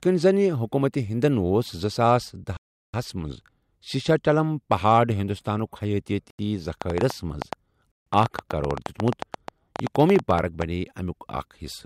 کٔنۍ زَنہٕ حکوٗمتہِ ہندَن اوس زٕساس داہ منٛز سیشاچلم پہاڑٕ ہندوستانُک حیاتیٲتی ذخٲئرَس منٛزٕ اکھ قرار دِیتمُت، یہِ قومی پارک بنیےٚ امیُک اکھ حصہٕ۔